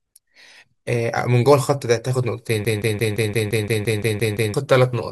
آه، من جوه الخط ده تاخد نقطتين تاخد تلات نقط